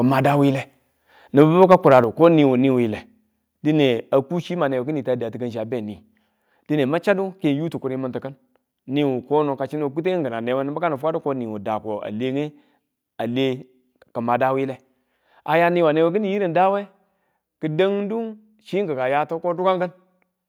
kima daa wuyile nibu bibu karadu ko niwu niwu ni wuyile, dine a ku chi mina newe ki̱netu a da ti̱kanchi a be ni, dine machadu ke yu ti̱kuri mun tiki̱n niyu kono kachino kuteng kina newe nibu kanu fadu ko niwu daa ko a lenge ale kima daa wuyile a ya niwa newe kinin irin daa we ki dandu chi kina yawetu ko dukan ki̱n